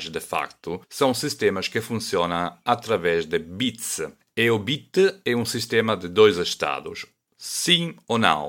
de facto, são sistemas que funcionam através de bits. E o bit é um sistema de dois estados, Sim ou não,